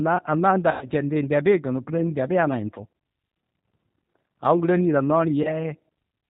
anna hundã čendi, ndebii gunú. Gûroni ndebi hanayundú. Aũ gûroni yidanoó ni yeĩ,